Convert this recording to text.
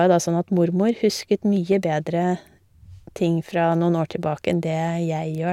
jo da sånn at mormor husket mye bedre ting fra noen år tilbake enn det jeg gjør,